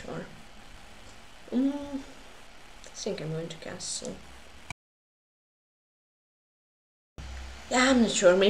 sure. Mm. I think I'm going to castle. Yeah, I'm not sure, maybe